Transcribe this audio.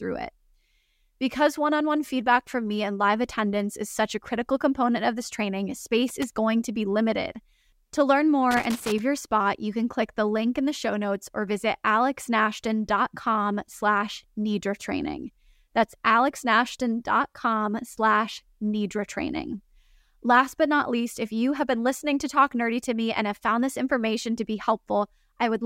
through it. Because one on one feedback from me and live attendance is such a critical component of this training, space is going to be limited. To learn more and save your spot, you can click the link in the show notes or visit alexnashton.com slash Nidra training. That's alexnashton.com slash Nidra training. Last but not least, if you have been listening to Talk Nerdy to me and have found this information to be helpful, I would